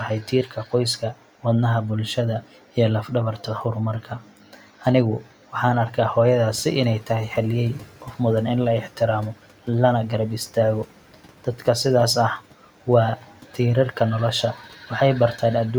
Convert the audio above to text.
tahay tiirka qoyska, wadnaha bulshada, iyo laf-dhabarta horumarka. Anigu waxaan arkaa hooyadaasi inay tahay halyey, qof mudan in la ixtiraamo lana garab istaago. Dadka sidaas ah waa tiirarka nolosha waxay bartaan